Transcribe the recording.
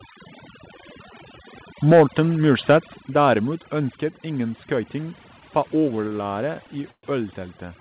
Morten Myrseth derimot, ønsket ingen skøyting på overlæret i ølteltet.